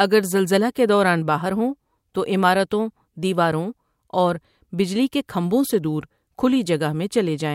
اگر زلزلہ کے دوران باہر ہوں توعمارتوں ، دیواروں اور بجلی کے کھمبوں سے دور کھلی جگہ میں چلے جائیں